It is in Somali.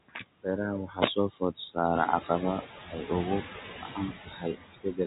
Beeraha waxa soo foodsaaray caqabado ay ugu wacan tahay isbedelka